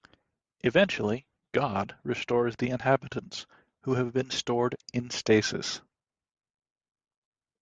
Eventually "God" restores the inhabitants, who have been stored in stasis.